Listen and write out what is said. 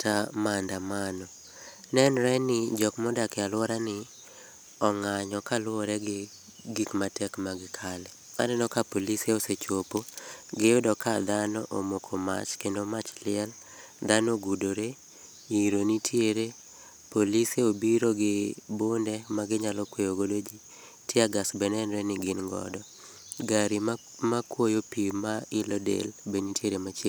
maandamano ,nenre ni jokma odak e aluorani ong'anyo kaluore gi gik matek ma gikale. Aneno ka polise osechopo, giyudo ka dhano omoko mach kendo mach liel, dhano ogudore ,iro nitiere, polise obiro gi bunde ma ginyalo kweyo go jii, teargas be nenre ni gin godo, gari makuoyo pii mailo del be nitiere machiegni